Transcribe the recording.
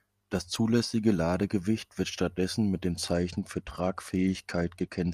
Das zulässige Ladegewicht wird stattdessen mit dem Zeichen für Tragfähigkeit